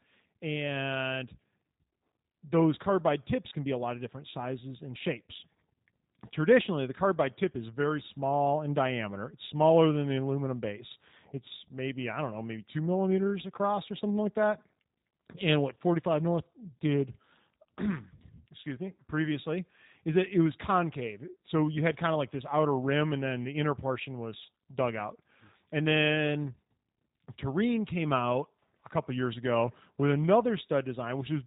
and those carbide tips can be a lot of different sizes and shapes. Traditionally, the carbide tip is very small in diameter. It's smaller than the aluminum base. It's maybe, I don't know, maybe two millimeters across or something like that. And what 45 North did, excuse me, previously, is that it was concave. So you had kind of like this outer rim, and then the inner portion was dug out. And then Terrene came out a couple years ago with another stud design, which was